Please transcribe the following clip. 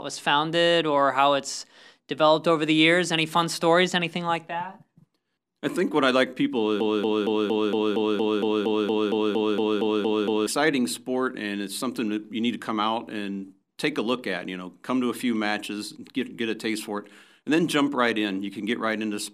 was founded or how it's developed over the years? Any fun stories, anything like that? I think what I'd like people exciting sport and it's something that you need to come out and take a look at. You know, come to a few matches, get, get a taste for it, and then jump right in. You can get right into